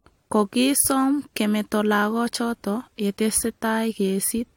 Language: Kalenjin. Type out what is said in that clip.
Kogisom kemeto lagoochoto yetesetai kesiit